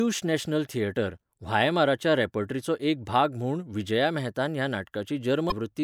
Deutsche national theatre, व्हायमाराच्या रेपर्टरीचो एक भाग म्हूण विजया मेहतान ह्या नाटकाची जर्मन आवृत्ती